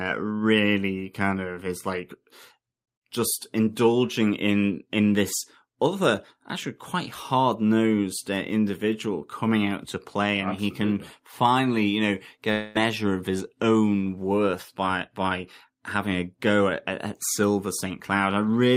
uh, really kind of is like, just indulging in in this other actually quite hard nosed uh, individual coming out to play and Absolutely. he can finally, you know, get measure of his own worth by, by having a go at, at Silver St. Cloud. I really,